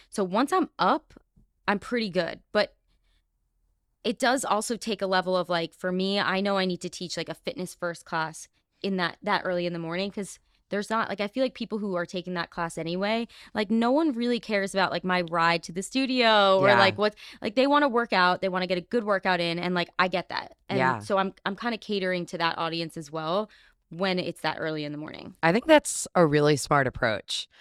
So once I'm up, I'm pretty good. But it does also take a level of like, for me, I know I need to teach like a fitness first class in that that early in the morning because there's not like I feel like people who are taking that class anyway, like no one really cares about like my ride to the studio or yeah. like what like they want to work out, they want to get a good workout in and like I get that. And yeah. so I'm I'm kind of catering to that audience as well, when it's that early in the morning. I think that's a really smart approach.